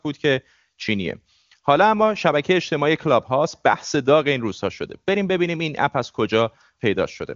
بود که چینیه حالا اما شبکه اجتماعی کلاب هاست بحث داغ این روزها شده بریم ببینیم این اپ از کجا پیدا شده